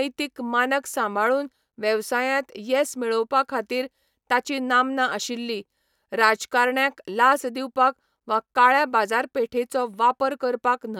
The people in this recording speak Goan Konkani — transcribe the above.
नैतीक मानक सांबाळून वेवसायांत येस मेळोवपा खातीर ताची नामना आशिल्ली, राजकारण्यांक लांच दिवपाक वा काळ्या बाजारपेठेचो वापर करपाक